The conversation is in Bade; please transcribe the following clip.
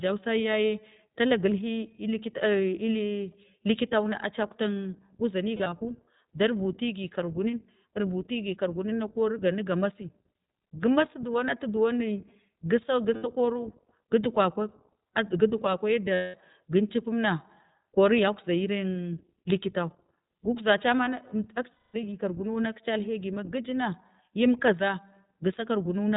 jau sa ya ye, tala galhi ii likita, ii li, ii likitan na acaktan, uzni gaku, aci darbatigi kargu nun, ee butigi kargu hun na, ga ni ga mesi, gamasi na tu dowonin, gəsan, gəsau kori git gwakwi yadda, gumci pum na, kori yakzavi reng liki tan, guk za caman, akei, bari gi kargu nun akei, atecal he gi man gəjuna, yim kara gisau kargunnu na